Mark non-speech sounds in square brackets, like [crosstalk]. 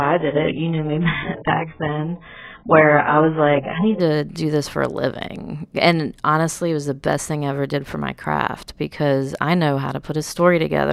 why I did it. You knew me [laughs] back then, where I was like, I need to do this for a living. And honestly, it was the best thing I ever did for my craft because I know how to put a story together